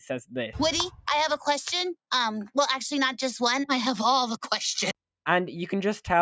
says this Woody, I have a question. Um, well, actually, not just one, I have all the questions. And you can just tell